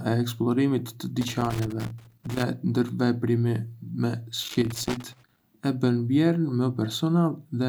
e eksplorimit të dyqaneve dhe ndërveprimi me shitësit e bën blerjen më personale dhe